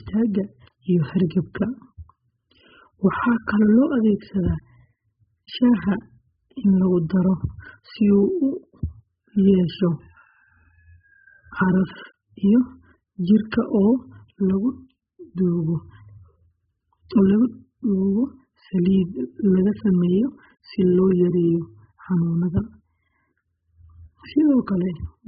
istaagga, iyo hargabka. Waxaa kaloo loo adeegsadaa shaaha lagu daro si uu u ur yeesho iyo jirka oo lagu duugo saliid laga sameeyo si loo yareeyo xanuunada. Sidoo kale